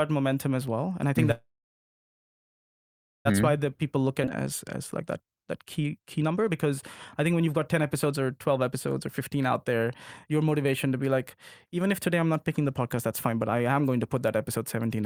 momentum as well, and I think mm-hmm. that's why the people look at as as like that that key key number because I think when you've got 10 episodes or 12 episodes or 15 out there, your motivation to be like, even if today I'm not picking the podcast, that's fine, but I am going to put that episode 17